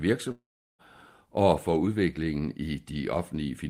virksomheder og for udviklingen i de offentlige